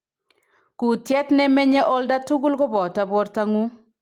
Kutiet nemenye oldatugul koboto bortangung